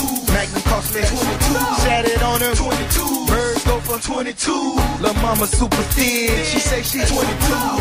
Magnum cost me 22, sat it on them 22, birds go for 22. La mama super thin. She say she 22.